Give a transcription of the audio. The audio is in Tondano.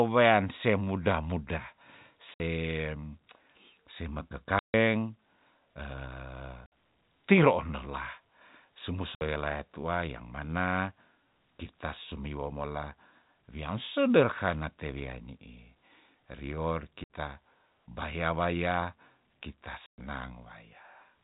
sabowean semudah- mudah sem semeke kaweng tiroon nela sumu soi layak tuayang mana tita sumiwo mola wiang sederhana tewia nyiih rior kita baya waya kita senang waya.